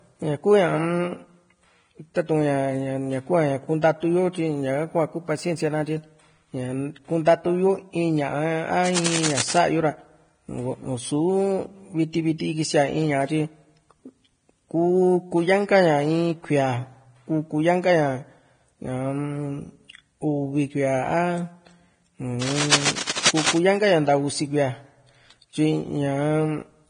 ña ku tatu´n ña ñakua ña kuntatu yo tyi ñaka hua kú paciencia na katye ni kuntatu yo in ñaa a in ñá sa´yo u´suu viti viti kísia´ña in ña´a tyi kú kuyanka ña in kuía kú kuyanka ña ñaa-m uvi kuía a uu-n ku kuyanka ña asunta usi kuía tyi ña